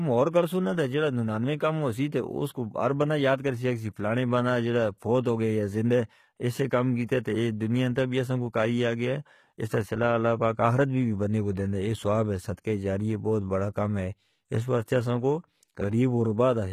کرسوندا ہے، جیڑا نینانوے کم ہونسی، تے اوہ اس کو بار بندہ یاد کرسی ہے۔ کسی فلانے بندے جڑا فوت ہو گئے یا زندہ ہے، اسے کم کیتے تے یہ دنیا انتہ بھی اسان کو کائی آگیا ہے۔ اس سلسلے میں اللہ پاک آخرت بھی بندے کو دے دینے، یہ سواب ہے، صدقہ جاریہ بہت وڈا کم ہے۔ اس واسطے اسان کو قریب و ربہ دا